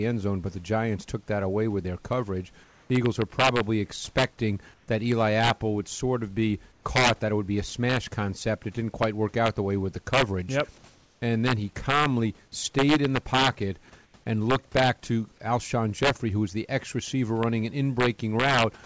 end zone, but the Giants took that away with their coverage the Eagles were probably expecting that Eli Apple would sort of be caught, that it would be a smash concept. It didn't quite work out the way with the coverage. Yep. And then he calmly stayed in the pocket and looked back to Alshon Jeffery, who was the ex receiver running an in breaking route,